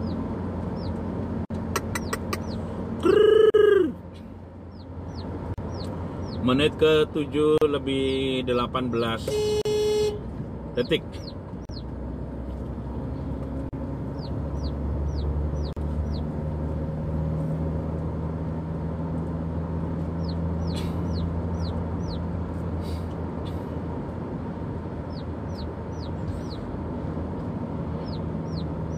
menit ke 7 lebih 18 detik